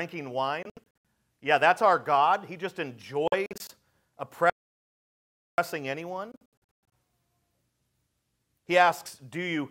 drinking wine. Yeah, that's our God. He just enjoys oppressing oppressing anyone. He asks, Do you